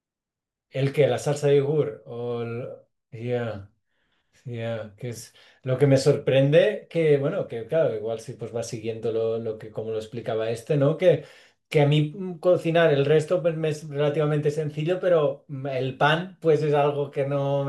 ¿El que ¿La salsa de yogur? O el- yeah. Ya, que es lo que me sorprende que, bueno, que claro, igual si pues vas siguiendo lo, lo que como lo explicaba este, ¿no? Que, que a mí mm, cocinar el resto pues me es relativamente sencillo, pero mm, el pan pues es algo que no